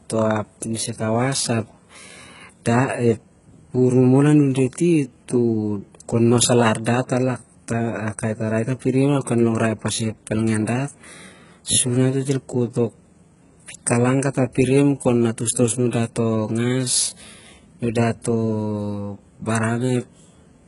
pukun sai kawas, ap ep wuvur momol anun dit- i khon nosalar data ep tarai ta pirim, ap dit khep pas ep elngen dat su nah dit khes onep pal neh gapman ap dit el khot onep pal neh gapman ap dit el khot tok pitkalang katahpirim khonep ngas,